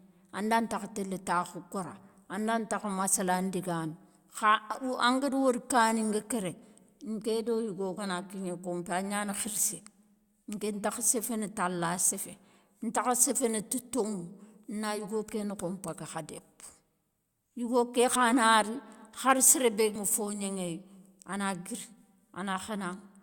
anda ntakha télé takhou kora. Anda ntakha massalan digamé, kha angada wori kani nga kéré, nké do yougo gana kigné konpé agnani khirssé, nké ntakha séféné tala séfé ntakha séféné ti toŋou, na yougo ké nokho npaga kha dépou. Yougo ké khana ri hara séré bé gama fo gnéŋéyi a na guiri a na kheunaŋa,